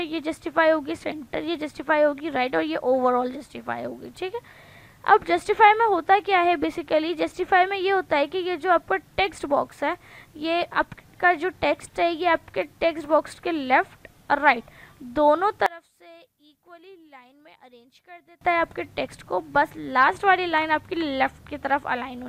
ये जस्टिफाई होगी सेंटर ये जस्टिफाई होगी राइट और ये ओवरऑल जस्टिफाई होगी ठीक है अब जस्टिफाई में होता क्या है बेसिकली जस्टिफाई में ये होता है कि ये जो आपका टेक्स्ट बॉक्स है ये आपका जो टेक्स्ट है ये आपके टेक्स्ट बॉक्स के लेफ़्ट और राइट दोनों तरफ से इक्वली लाइन में अरेंज कर देता है आपके टेक्स्ट को बस लास्ट वाली लाइन आपकी लेफ़्ट की तरफ अलाइन हो